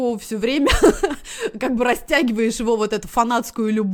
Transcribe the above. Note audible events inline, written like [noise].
все время [laughs] как бы растягиваешь его вот вот эту фанатскую любовь,